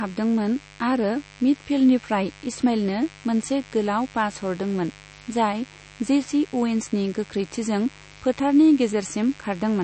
हाबदोंमोन आरो मिडफील्डनिफ्राय इस्माइलनो मोनसे गोलाव पास हरदोंमोन, जाय जेसी अ'वेन्सनि गोख्रैथिजों फोथारनि गेजेरसिम खारदोंमोन।